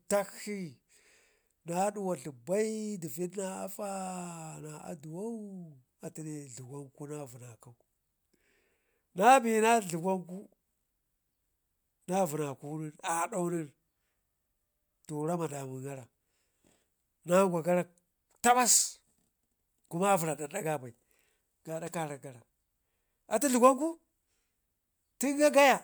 takshi na ɗuwo adlubai dəvid na affa na aduwaw atune dlugwanku na vinakau, nabena dlugwangu na vinakunen adau nen to rama damun gara nagwagara tabas kuma vərra da dakga bai gaada karak gara atu dlugwanku tun gagayak